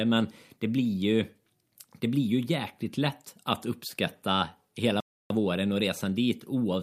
Men det blir ju det blir ju jäkligt lätt att uppskatta hela våren och resan dit oavsett